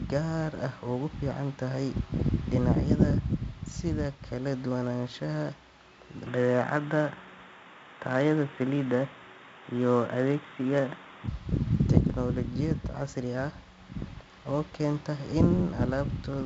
gaar ah ugu fiican tahay dhinacyada sida kala duwanaanshaha badeecada, tayada saliidda, iyo adeegsiga tignoolajiyad casri ah oo keenta in alaabtoodu